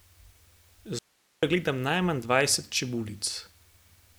Z pregledam najmanj dvajset čebulic.